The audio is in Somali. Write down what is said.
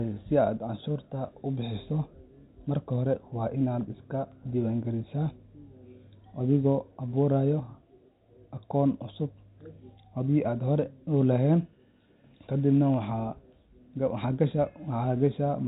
si aad canshuurtaada u buuxiso, marka hore waa inaad iska diiwaangelisaa adigoo abuuraya akoon cusub haddii aadan hore u lahayn, kadibna waxaad gashaa